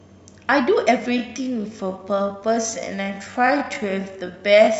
I do everything with a purpose and I try to have the best